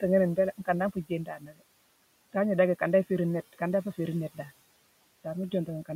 ni, mbéé la-nkane dan nfu jééye ndaadena dé. Tangna dan, ikan dan iféérine nniide-ikan dan ifuu féérine nniide dan. Ndari mu yunti ghi ni, nkan